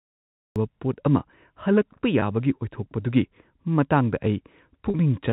ꯄꯣꯠ ꯑꯃ ꯍꯜꯂꯛꯄ ꯌꯥꯕꯒꯤ ꯑꯣꯏꯊꯣꯛꯄꯗꯨꯒꯤ ꯃꯇꯥꯡꯗ ꯑꯩ ꯄꯨꯛꯅꯤꯡ